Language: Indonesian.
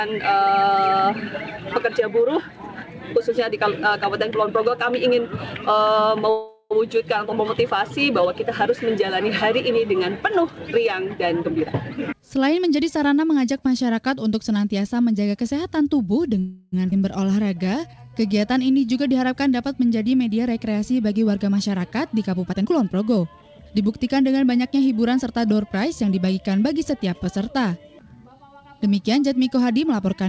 uh, pekerja buruh khususnya di eh, Kabupaten Kulon Progo kami ingin uh, mewujudkan atau memotivasi bahwa kita harus menjalani hari ini dengan penuh riang dan gembira. Selain menjadi sarana mengajak masyarakat untuk senantiasa menjaga kesehatan tubuh dengan rutin berolahraga, kegiatan ini juga diharapkan dapat menjadi media rekreasi bagi warga masyarakat di Kabupaten Kulon Progo. Dibuktikan dengan banyaknya hiburan serta door prize yang dibagikan bagi setiap peserta. Demikian Jatmiko Hadi melaporkan